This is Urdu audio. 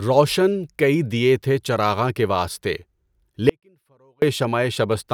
روشن کئی دئے تھے چراغاں کے واسطے شمعِ شبستاں